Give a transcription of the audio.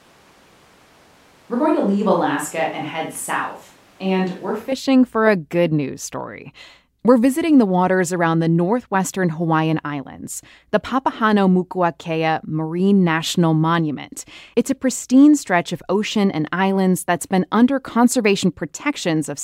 We're going to leave Alaska and head south, and we're fishing for a good news story. We're visiting the waters around the northwestern Hawaiian Islands, the Papahānaumokuakea Marine National Monument. It's a pristine stretch of ocean and islands that's been under conservation protections of